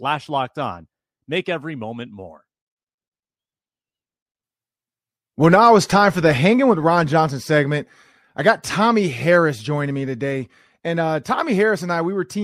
slash locked on. Make every moment more. Well, now it's time for the Hanging with Ron Johnson segment. I got Tommie Harris joining me today. And uh, Tommie Harris and I, we were